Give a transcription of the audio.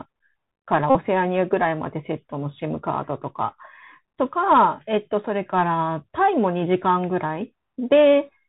からオセアニアぐらいまでセットの SIM カードとか、とか、えっと、それからタイも2時間ぐらいで、